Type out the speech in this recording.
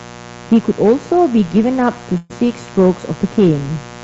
he could also be given up to six strokes of the cane